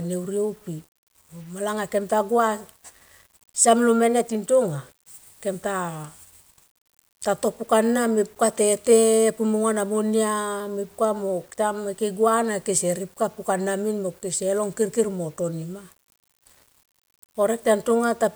ne vriou pi. Malanga kem ta gua siam lo mene tintonga kemta to pukana mepka tete ku mo nia na monia mepka mo tim ke gua na kese ripka pukan min mo kese long kirkir motoni ma. Horek tan ntonga ta